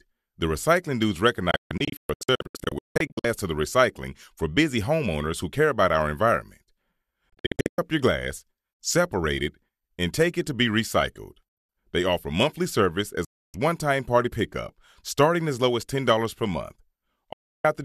the recycling dudes recognize the need for a service that would take glass to the recycling for busy homeowners who care about our environment. They pick up your glass, separate it, and take it to be recycled. They offer monthly service as as one time party pickup starting as low as $10 per month. have to